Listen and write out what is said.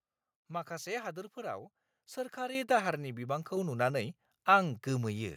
माखासे हादोरफोराव सोरखारि दाहारनि बिबांखौ नुनानै आं गोमोयो।